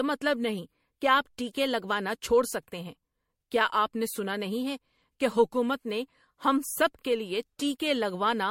مطلب نہیں ہے کہ آپ ٹیکے لگوانا چھوڑ سکتے ہیں۔ کیا آپ نے سنا نہیں ہے کہ حکومت نے ہم سب کے لیے ٹیکے لگوانا